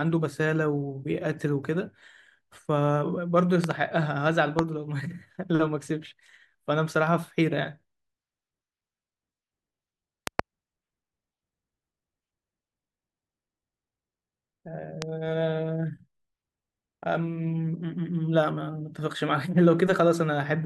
عنده بساله وبيقاتل وكده فبرضه يستحقها هزعل برضه لو ما لو ما كسبش فانا بصراحه في حيره يعني آه، أم... أم- أم- لا ما ما اتفقش معاك لو كده خلاص انا احب